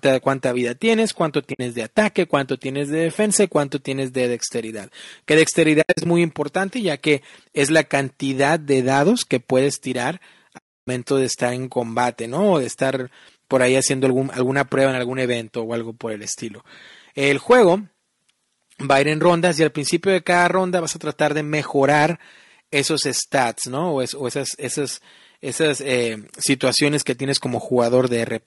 cuánta vida tienes, cuánto tienes de ataque, cuánto tienes de defensa y cuánto tienes de dexteridad. Que dexteridad es muy importante ya que es la cantidad de dados que puedes tirar momento de estar en combate, ¿no? O de estar por ahí haciendo algún, alguna prueba en algún evento o algo por el estilo. El juego va a ir en rondas y al principio de cada ronda vas a tratar de mejorar esos stats, ¿no? O, esas, eh, situaciones que tienes como jugador de